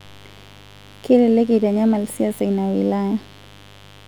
Kelelek eitanyamal siasa ina wilaya